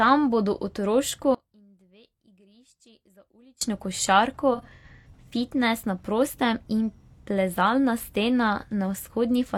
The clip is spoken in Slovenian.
Tam bodo otroško ulično košarko, fitnes na prostem in plezalna stena na vzhodni